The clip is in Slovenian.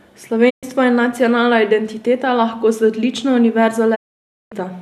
Slovenstvo in nacionalna identiteta lahko z odlično univerzo